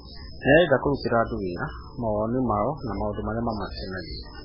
Nĩ arenda kũrutĩra andũ wĩra, mawoni mao na maũndũ marĩa mamakenagia